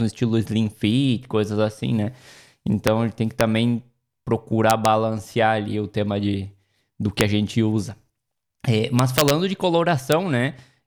no estilo slim fit, coisas assim, né? Então a gente tem que também procurar balancear ali o tema de, do que a gente usa. É, mas falando de coloração, né?